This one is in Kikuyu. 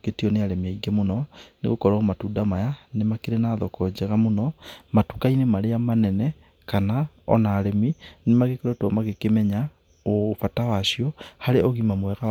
nĩ arĩmi aingĩ mũno, nĩgũkorwo matunda maya nĩ makĩrĩ na thoko njega mũno matuka-inĩ marĩa manene mũno, kana ona arĩmi nĩ magĩkoretwo makĩmenya bata wacio hari ũgima mwega